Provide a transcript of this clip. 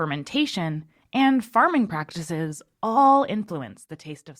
fermentation and farming practices all influence the taste of